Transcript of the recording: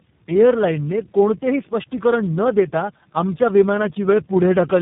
एअरलाइनने कोणतेही स्पष्टीकरण न देता आमच्या विमानाची वेळ पुढे ढकलली.